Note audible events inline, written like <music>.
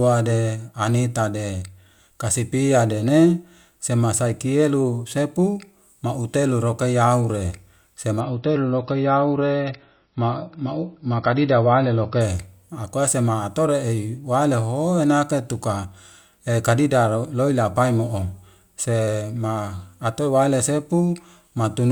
setuade, anitde kasipidene semasai kiyelu sepu mautelu roke yaure sema utele loka yaure <hesitation> makadidi wali lokae akuese ma atoreey waleho enake tuka ekadida loi lapai mo'o sem atoi waile sepu matulue